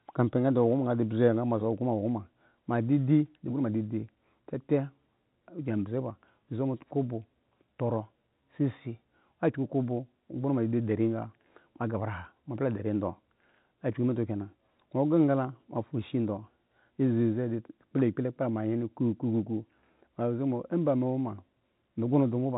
yo so khwo din gulma madidi akpii kobo dari he to mo sa yi dori kobo ya dwo tro ba la sisi emba mi wo egla mi kono edo bo